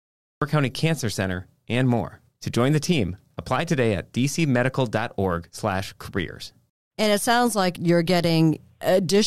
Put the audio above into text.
Door County Cancer Center, and more. To join the team, apply today at dcmedical.org/careers. And it sounds like you're getting